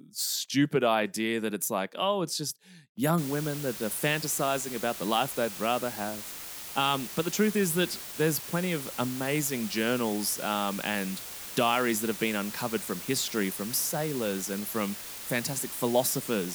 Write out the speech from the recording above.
stupid idea that it's like, oh, it's just young women that are fantasizing about the life they'd rather have. Um, but the truth is that there's plenty of amazing journals um, and diaries that have been uncovered from history, from sailors, and from fantastic philosophers.